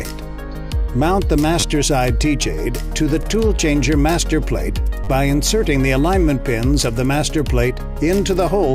Mount the master side teach aid to the tool changer master plate by inserting the alignment pins of the master plate into the holes